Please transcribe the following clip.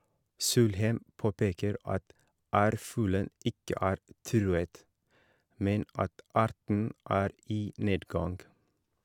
Solheim påpeker at ærfuglen ikke er truet, men at arten er i nedgang.